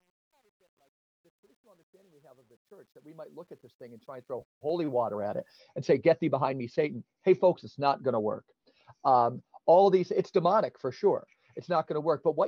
we realize that like the traditional understanding we have of the church that we might look at this thing and try and throw holy water at it and say get thee behind me satan hey folks it's not going to work um, all these it's demonic for sure it's not going to work but what